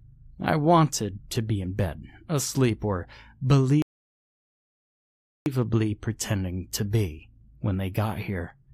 I wanted to be in bed, asleep or believably pretending to be, when they got here.